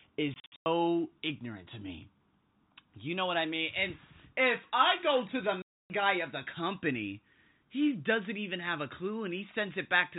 is so ignorant to me. You know what I mean? And if I go to the main guy of the company he doesn't even have a clue and he sends it back to